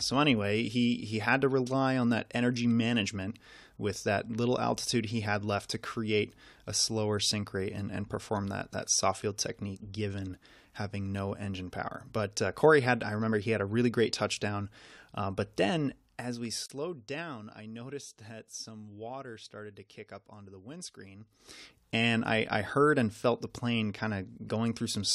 So anyway, he he had to rely on that energy management with that little altitude he had left to create a slower sink rate and, and perform that that soft field technique given having no engine power. But uh, Corey had I remember he had a really great touchdown, uh, but then as we slowed down, I noticed that some water started to kick up onto the windscreen, and I, I heard and felt the plane kind of going through some